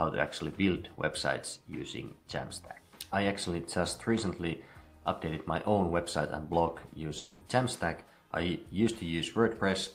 to actually build websites using Jamstack. I actually just recently updated my own website and blog using Jamstack. I used to use WordPress